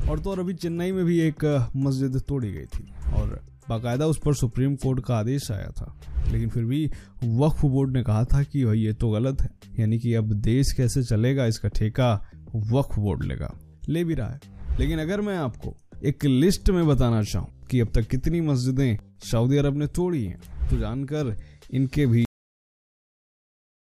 और तो और अभी चेन्नई में भी एक मस्जिद तोड़ी गई थी और बाकायदा उस पर सुप्रीम कोर्ट का आदेश आया था लेकिन फिर भी वक्फ बोर्ड ने कहा था कि ये तो गलत है यानी कि अब देश कैसे चलेगा इसका ठेका वक्फ बोर्ड लेगा ले भी रहा है लेकिन अगर मैं आपको एक लिस्ट में बताना चाहूँ कि अब तक कितनी मस्जिदें सऊदी अरब ने तोड़ी हैं तो जानकर इनके भी